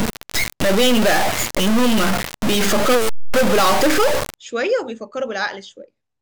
ما بين بقى ان هما بيفكروا بالعاطفة شوية وبيفكروا بالعقل شوية